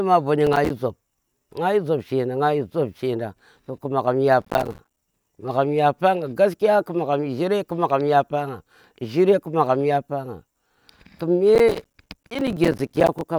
yema bonye ngayi zop ngayi zop shenda ngayi zop shenda ku magham yapanga ku magham yapanga gaskiya ku magham jhire ku magham yapanga kume inuke zukiyaku kam